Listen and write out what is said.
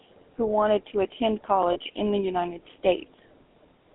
who wanted to attend college in the United States.